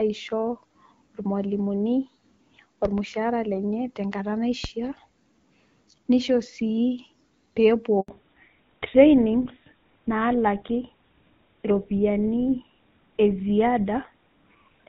aisho irmwalimuni ormushaara lenye tenkata naishiaa, nishoo sii peepuo training nalaki iropiyiani eziada